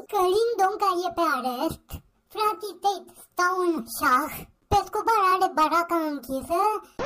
Călin Donca e pe arest, fratii Tate stau în șah, scobar are baraca închisă.